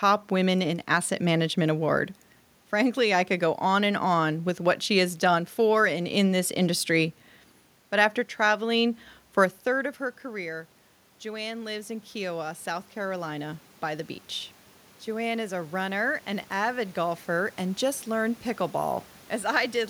Top Women in Asset Management Award. Frankly, I could go on and on with what she has done for and in this industry. But after traveling for a third of her career, Joanne lives in Kiawah, South Carolina, by the beach. Joanne is a runner, an avid golfer, and just learned pickleball, as I did